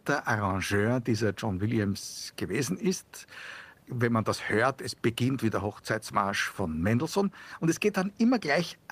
Arrangeur dieser John Williams gewesen ist. Wenn man das hört, es beginnt wie der Hochzeitsmarsch von Mendelssohn und es geht dann immer gleich